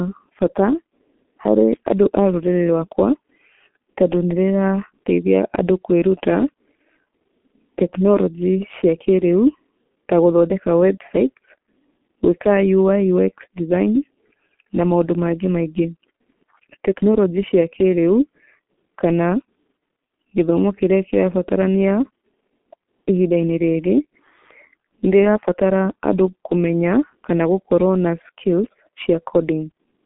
bata harĩ andũ a rũrĩrĩ rũakwa tondũ nĩ ĩrateithia andũ kwĩruta tekinoronjĩ cia kĩrĩu, ta gũthondeka Websites gwika UI UX design na maũndũ mangĩ maingĩ. Tkinoronjĩ cia kĩrĩu kana githomo kĩrĩa kĩrabatarania ihindainĩ rĩrĩ nĩ ĩrabatara andũ kũmenya kana gũkorwo na skills cia coding.